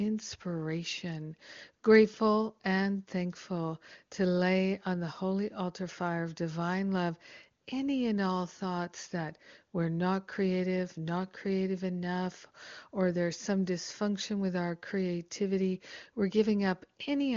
inspiration, grateful and thankful to lay on the holy altar fire of divine love any and all thoughts that we're not creative, not creative enough, or there's some dysfunction with our creativity, we're giving up any